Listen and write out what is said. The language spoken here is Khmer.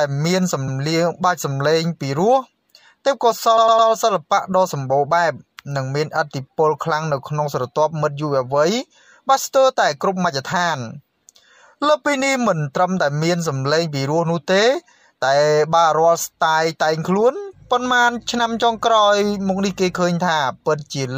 ែលមានសម្លៀងបាច់សម្លេងពីរោះទេពកោសលសិល្បៈដ៏សម្បូរបែបនិងមានអតិពលខ្លាំងនៅក្នុងស្រទាប់មិត្តយុវវ័យបាទស្ទើរតែគ្រប់មជ្ឈដ្ឋានលើពីនេះមិនត្រឹមតែមានសម្លេងពីរោះនោះទេ តែបាទរាល់ស្ទាយតែងខ្លួនប៉ុន្មានឆ្នាំចុងក្រោយមកនេះគេឃើញថាពិតជា